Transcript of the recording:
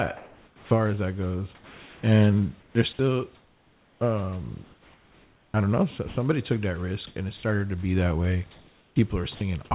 far as that goes, and there's still. Um, I don't know. Somebody took that risk, and it started to be that way. People are singing